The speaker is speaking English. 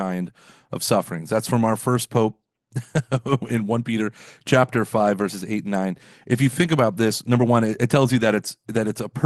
kind of sufferings. That's from our first Pope in 1 Peter chapter 5 verses 8 and 9. If you think about this, number 1 it, it, tells you that it's that it's a